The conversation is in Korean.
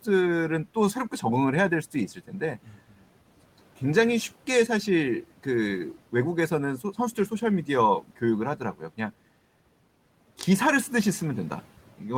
선수들은 또 새롭게 적응을 해야 될 수도 있을 텐데 음, 음. 굉장히 쉽게 사실 그 외국에서는 소, 선수들 소셜 미디어 교육을 하더라고요. 그냥 기사를 쓰듯이 쓰면 된다. 이건